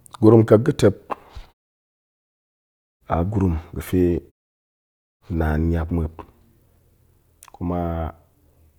Gurum ƙek ga̱tep a gurum ga̱fe naan niap muop, kuma